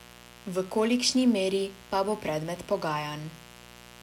V kolikšni meri, pa bo predmet pogajanj.